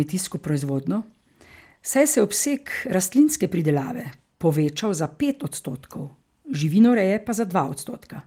kmetijsko proizvodnjo, saj se je obseg rastlinske pridelave povečal za pet odstotkov, živinoreje pa za dva odstotka.